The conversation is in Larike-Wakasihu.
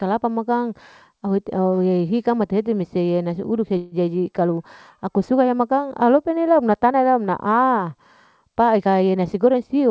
kalapa ma kang, nasi kalapa ma kang au hi mati hete mese nasi udu se kalu aku suka ma kang alope nela una tana. la una'a pae kae nasi goreng siu